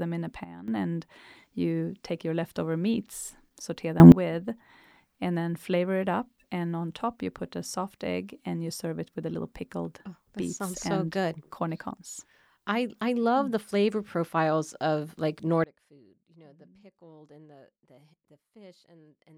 them in a pan, and you take your leftover meats, saute them with, and then flavor it up and on top you put a soft egg and you serve it with a little pickled oh, beets sounds so and good. cornichons. I, I love the mm. flavor profiles of like Nordic food, you know, mm-hmm. the pickled and the, the the fish and